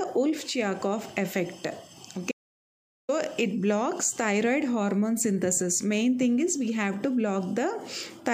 Wolff-Chaikoff effect okay so it blocks thyroid hormone synthesis main thing is we have to block the